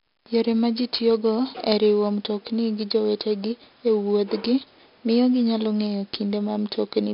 Yore ma ji tiyogo e riwo mtokni gi jowetegi e wuodhgi, miyo ginyalo ng'eyo kinde ma mtokni